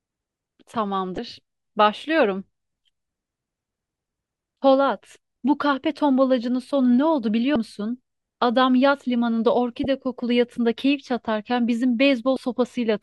Tamamdır. Başlıyorum. Polat, bu kahpe tombalacının sonu ne oldu biliyor musun? Adam yat limanında orkide kokulu yatında keyif çatarken bizim beyzbol sopasıyla